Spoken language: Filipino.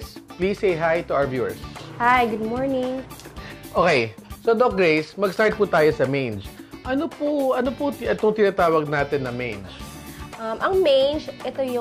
please say hi to our viewers. Hi, good morning. Okay, so Dog Grace, mag-start po tayo sa mange. Ano po, ano po itong tinatawag natin na mange? Um, ang mange, ito yung